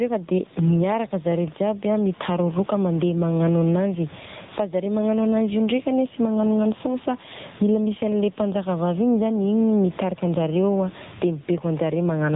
ndreka dia miaraka zareo jiaby mitaroroka mandeha magnano ananjy. Fa zareo magnano ananjy io ndrekany a tsy magnanongnano fogna fa mila misy anle mpajaka vavy igny zani no mitarikanjareo dia mibeko anjareo magnano